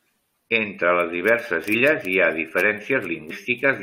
Entre les diverses illes hi ha diferències lingüístiques